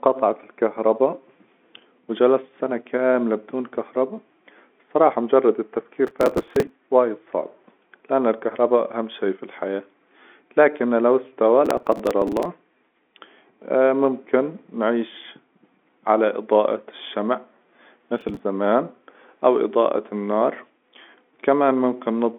انقطعت الكهربا وجلست سنة كاملة بدون كهربا، صراحة مجرد التفكير في هذا الشي وايد صعب، لأن الكهربا أهم شي في الحياة، لكنه لو استوى لا قدر الله ممكن نعيش على إظاءة الشمع مثل زمان أو إظاءة النار، وكما ممكن